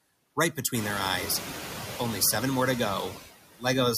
right between their eyes. Only seven more to go. Legolas